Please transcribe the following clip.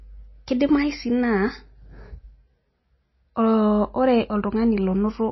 Kidimayu sii naa ore oltung'ani onoto